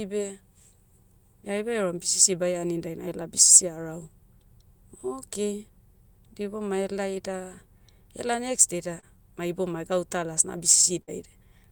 beh. aibe auram bisisi baia ani dainai aila bisisi arau. Okay, bibomai helai da, ela nexdei da, ma iboumai gauta las na bisisi daid.